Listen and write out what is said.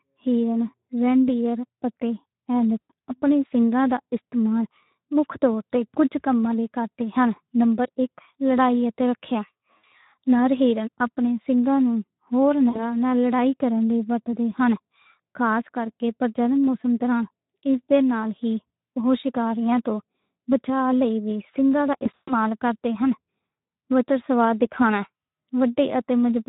ہرن، رینڈیئر، کارِبو یا ایلک اپنے سِنگاں دا۔ استعمال مختلف ورتے کُجھ کمالی کاج تے ہن۔ نمبر ایک لڑائی اتے دِکھاوے نال ہرن اپنے سنگاں نوں ہور نال لڑائی کرن لئی ورتے ہن۔ خاص کر کے پَجنمند موسم دے نال۔ اس دے نال ہی اوہ شکاریوں توں بچاؤ لئی اتے سنگھاں دا استعمال کردے ہن۔ روچک سوبھاؤں دِکھاؤناں، وڈے مضبوط